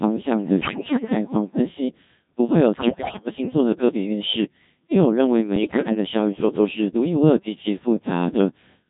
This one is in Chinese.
方向的星象概况分析，不会有针对十二星座的个别运势，因为我认为每一个人的小宇宙都是独一无二、极其复杂的。